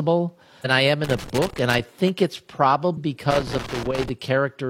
I am in a book, and I think it's probably because of the way the characters